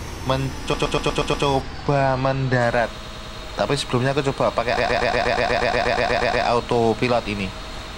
mencoba mendarat tapi sebelumnya aku coba pakai autopilot ini